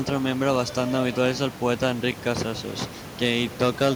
altre membre bastant habitual és el poeta Enric Casasses, que hi toca el